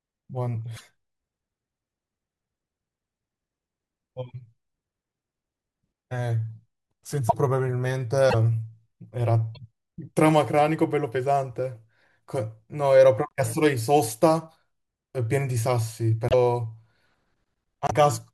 Buon. buon- eh, senza probabilmente eh, era trauma cranico bello pesante. Co- No, ero castro di sosta eh, pieno di sassi, perciò... Anche casco